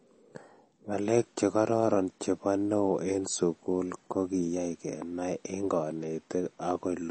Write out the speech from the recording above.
Ngalek chegororon chebo neo eng sugul kogiyay kenai eng konetiik ago